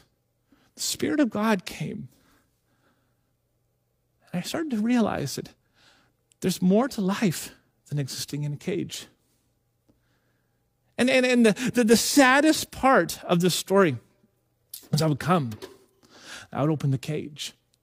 the Spirit of God came. And I started to realize that there's more to life than existing in a cage. And, and, and the, the, the saddest part of the story is I would come, I would open the cage,